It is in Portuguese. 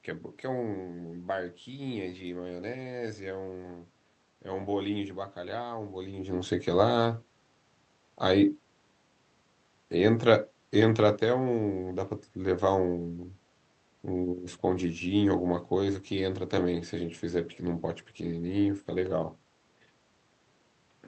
Que é, bo- que é um barquinha de maionese, é um, é um bolinho de bacalhau, um bolinho de não sei o que lá. Aí entra, entra até um. Dá pra levar um, um escondidinho, alguma coisa que entra também. Se a gente fizer pequ- num pote pequenininho, fica legal.